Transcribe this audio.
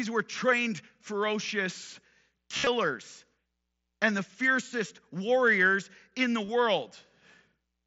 were trained, ferocious killers and the fiercest warriors in the world.